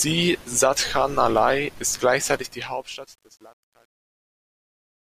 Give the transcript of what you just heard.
Si Satchanalai ist gleichzeitig die Hauptstadt des Landkreises Si Satchanalai.